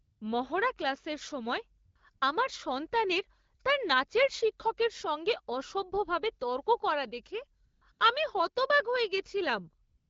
মহড়া ক্লাসের সময় আমার সন্তানের তার নাচের শিক্ষকের সঙ্গে অসভ্য ভাবে তর্ক করা দেখে আমি হতবাক হয়ে গেছিলাম!